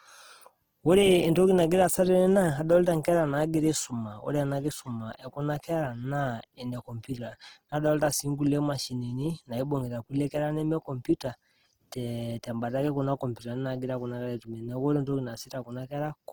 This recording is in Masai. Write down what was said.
Oree entoki nagiraa aasa tene naa adolita inkera naagira aisuma ore ena kisuma ekuna kera naa ene computer nadolita sii inkulie mashinini naibung'ita kulie kera nemee computer tembata ake kuna computani naagira kuna kera aitumia neeku ore entoki naasita kuna kera naa